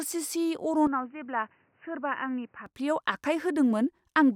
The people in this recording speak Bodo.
दरसिसि अरनाव जेब्ला सोरबा आंनि फाफ्लिआव आखाय होदोंमोन, आं